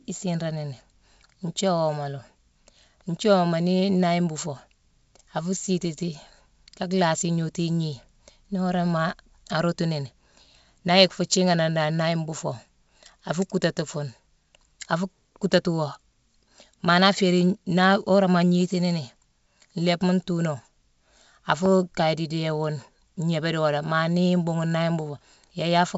i nsirennene njoóma lo, njoóma ne nai mbufo a fo sitete ka nlase inhoto inhi ni ora ma red a rotone na ieg fo tciganan dan nai mbufo a fo kutati fon a fog kutato wo ma na ferin ng na ora ma a nhitinene nlebma ntunoo, a fo a kai di deun nhebe di wodo ma nee kgbunghon nai mbufo ia ia fo